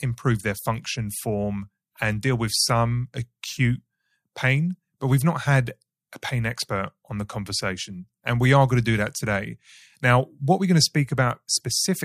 improve their function, form, and deal with some acute pain. But we've not had a pain expert on the conversation. And we are going to do that today. Now, what we're going to speak about specifically